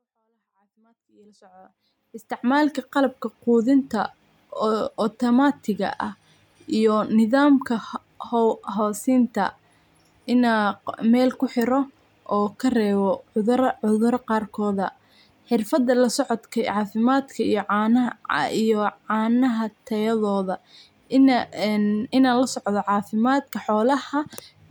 cafimadka xolaha , isticmalka qalabka automatiga ah howsinta ina ,mel kuhiro oo karewo cudura qarkoda , xirfada losocodka ee canaha tayadoda ina lasocda cafimadka holaha